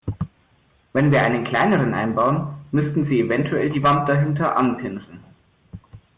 Wenn wir einen kleineren einbauen, müssten Sie eventuell die Wand dahinter anpinseln.